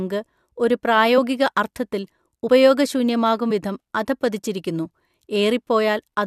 പങ്ക് ഒരു പ്രായോഗിക അർത്ഥത്തിൽ ഉപയോഗശൂന്യമാകുംവിധം അധഃപതിച്ചിരിക്കുന്നു; ഏറിപ്പോയാൽ